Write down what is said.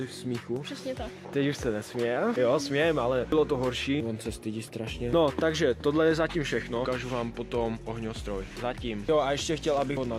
smíchu. Přesně tak. Teď už se nesmějem. Jo, smějem, ale bylo to horší. On se stydí strašně. No, takže tohle je zatím všechno. Ukážu vám potom ohňostroj. Zatím. Jo, a ještě chtěl, abych ho